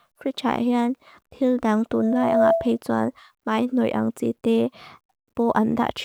Fridge a hi an, til dang tun lai ang a pejuan, mai nui ang tiri te, bo an da